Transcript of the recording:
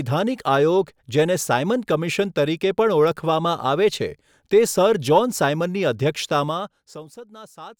વૈધાનિક આયોગ, જેને Simon commission તરીકે પણ ઓળખવામાં આવે છે, તે સર જ્હોન સાયમનની અધ્યક્ષતામાં સંસદના સાત